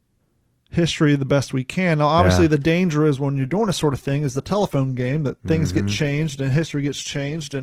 history the best we can. Now, obviously, yeah. the danger is when you're doing a sort of thing is the telephone game that things mm-hmm. get changed and history gets changed. And